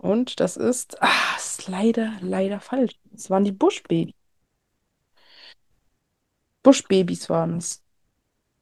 und das ist, ah, ist leider, leider falsch. Es waren die Buschbabys. Buschbabys waren es.